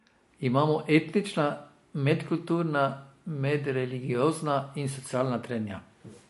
Imamo etnična, medkulturna, medreligiozna in socialna trenja.